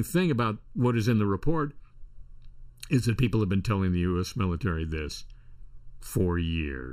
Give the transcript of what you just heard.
thing about what is in the report is that people have been telling the U.S. military this for years.